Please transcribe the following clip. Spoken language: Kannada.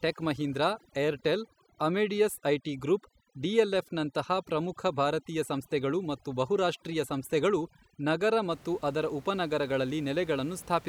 ಟೆಕ್ಮಹೀಂದ್ರಾ, ಏರ್ಟೆಲ್, ಅಮೆಡಿಯಸ್ ಐಟಿ ಗ್ರೂಪ್, ಡಿಎಲ್ಎಫ್ನಂತಹ ಪ್ರಮುಖ ಭಾರತೀಯ ಸಂಸ್ಥೆಗಳು ಮತ್ತು ಬಹುರಾಷ್ಟ್ರೀಯ ಸಂಸ್ಥೆಗಳು ನಗರ ಮತ್ತು ಅದರ ಉಪನಗರಗಳಲ್ಲಿ ನೆಲೆಗಳನ್ನು ಸ್ಥಾಪಿಸಿವೆ.